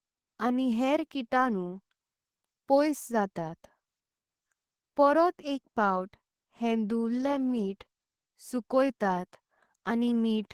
आनी हेर। किताण्णु पोईस जातात पोरॉट एक पाव्त। हें धुवल्लें मित सुखोइतात आनी मित